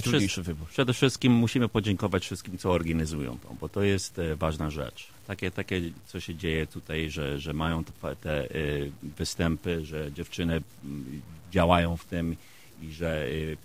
najtrudniejszy wybór? Przede wszystkim musimy podziękować wszystkim, co organizują to, bo to jest e, ważna rzecz. Takie, takie co się dzieje tutaj, że, że mają te, te e, występy, że dziewczyny mm, działają w tym i że e,